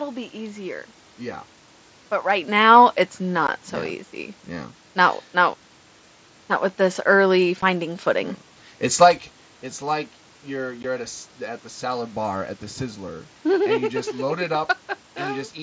be easier. Yeah. But right now, it's not so yeah. easy. Yeah. No, no, not with this early finding footing. It's like it's like you're you're at a at the salad bar at the Sizzler and you just load it up and you just